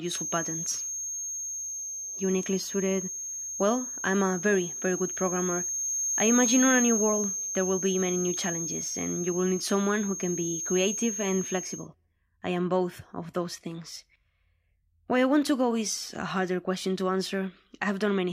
useful patents. Uniquely suited? Well, I'm a very, very good programmer. I imagine a new world there will be many new challenges, and you will need someone who can be creative and flexible. I am both of those things. Where I want to go is a harder question to answer. I have done many